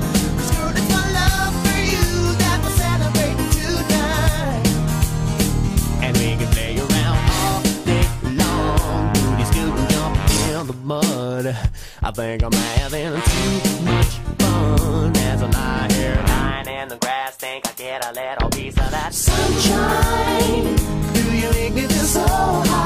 mud. I think I'm having too much fun as I lie here lying in the grass. Think I get a little piece of that sunshine. Do you make me feel so